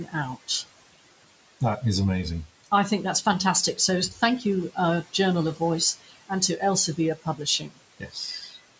out. That is amazing. I think that's fantastic. So thank you, uh, Journal of Voice, and to Elsevier Publishing. Yes.